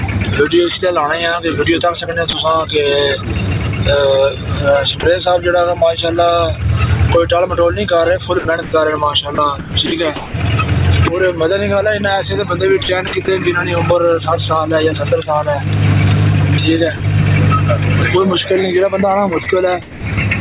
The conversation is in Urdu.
ویڈیو اس لانے ہیں کہ ویڈیو تک سکنے دیکھ کہ سپر صاحب جڑا ماشاء اللہ کوئی ٹال مٹول نہیں کر رہے فل محنت کر رہے ماشاء اللہ ٹھیک ہے اور مزہ نہیں کر رہا ایسے تو بندے بھی ٹرین کیتے ہیں جنہوں نے عمر ساٹھ سال ہے یا ستر سال ہے ٹھیک ہے کوئی مشکل نہیں جڑا بندہ آنا مشکل ہے